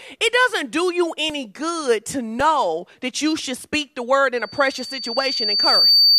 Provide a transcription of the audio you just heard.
It doesn't do you any good to know that you should speak the word in a pressure situation and curse.